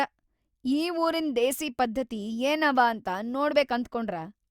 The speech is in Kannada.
ಈ ಊರಿನ್ದ್‌ ದೇಸೀ ಪದ್ಧತಿ ಏನವ ಅಂತ ನೋಡ್ಬೇಕ್‌ ಅಂತನ್ಕೊಂಡ್ರ